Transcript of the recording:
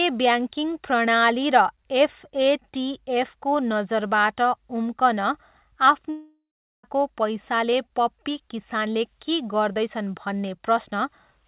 banking प्रणाली र एफएटिएफको नजरबाट उम्कन आफ्नो पैसाले पप्पी किसानले के गर्दैछन् भन्ने प्रश्न